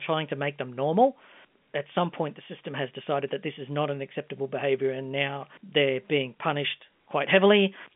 trying to make them normal. At some point, the system has decided that this is not an acceptable behavior, and now they're being punished quite heavily.